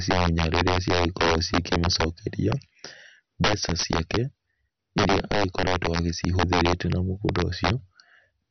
agĩcimunya rĩrĩa ciagĩkorwo cikĩmũcokeria mbeca ciake irĩa agĩkoretwo agĩcihũthĩrĩte na mũgũnda ũcio,